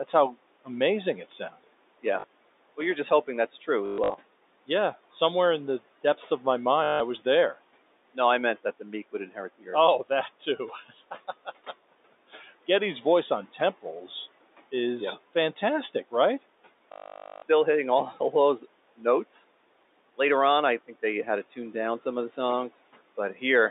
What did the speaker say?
That's how amazing it sounded. Yeah. Well, you're just hoping that's true as well. Yeah. Somewhere in the depths of my mind, I was there. No, I meant that the meek would inherit the earth. Oh, that too. Geddy's voice on temples is yeah. fantastic, right? still hitting all, all those notes Later on, I think they had to tune down some of the songs, but here